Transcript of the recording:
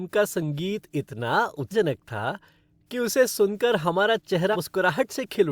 का संगीत इतना उत्साहजनक था कि उसे सुन कर हमारा चेहरा मुस्कराहट से खिल